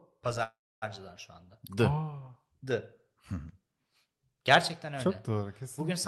pazarcılar şu anda. Dı. Dı. Gerçekten öyle. Çok doğru kesinlikle. Bugün sen